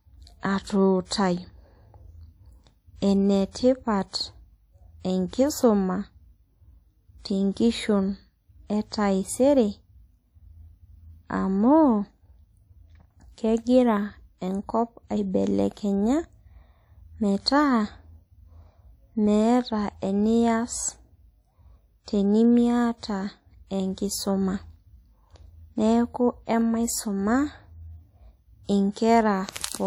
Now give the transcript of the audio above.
atuutai. Enetipat enkisuma te nkishon e taisere amu kegira enkop aibelekenya metaa meata enias tenimiata enkisoma. Neaku maiusuma inkera pookin.